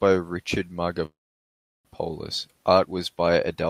by Richard Margopoulos, art was by